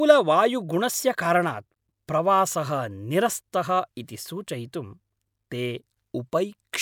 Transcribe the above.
प्रतिकूलवायुगुणस्य कारणात् प्रवासः निरस्तः इति सूचयितुं ते उपैक्षन्त।